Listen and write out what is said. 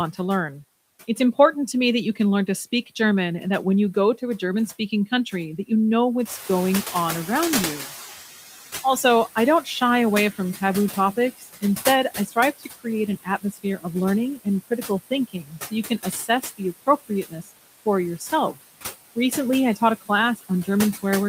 want to learn. It's important to me that you can learn to speak German and that when you go to a German speaking country that you know what's going on around you. Also, I don't shy away from taboo topics. Instead, I strive to create an atmosphere of learning and critical thinking so you can assess the appropriateness for yourself. Recently, I taught a class on German swear